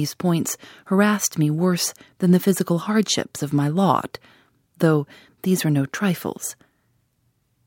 these points harassed me worse than the physical hardships of my lot, though these were no trifles.